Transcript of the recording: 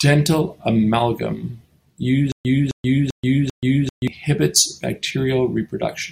Dental amalgam used inhibits bacterial reproduction.